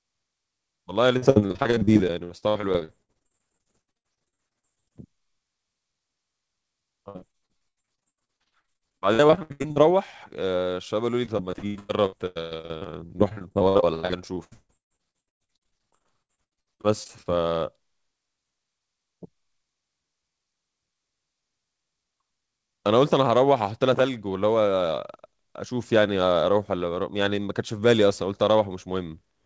والله لسه حاجه جديده يعني بس طعم حلو قوي بعدها بقى احنا جايين نروح آه، الشباب قالوا لي طب ما تيجي تجرب ت- نروح الطوارئ ولا حاجه نشوف بس فانا قلت انا هروح احط لها تلج واللي هو اشوف يعني اروح ولا أروح، يعني ما كانتش في بالي اصلا قلت اروح ومش مهم